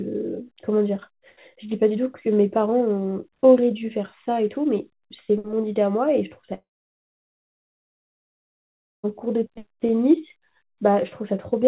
je... comment dire? Je dis pas du tout que mes parents ont- auraient dû faire ça et tout, mais c'est mon idée à moi et je trouve ça un cours de tennis, bah, je trouve ça trop bien,